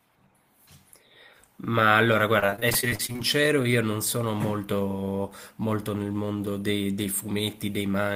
Ma allora, guarda, essere sincero, io non sono molto, molto nel mondo dei, dei fumetti, dei